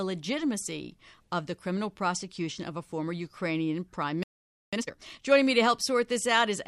legitimacy of the criminal prosecution of a former Ukrainian prime minister. Joining me to help sort this out is